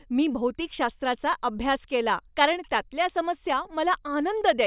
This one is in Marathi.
मी भौतिकशास्त्राचा अभ्यास केला कारण त्यातल्या समस्या मला आनंद